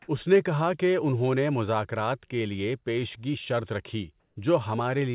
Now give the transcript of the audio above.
اس نے کہا کہ انہوں نے مذاکرات کے لیے پیشگی شرط رکھی جو ہمارے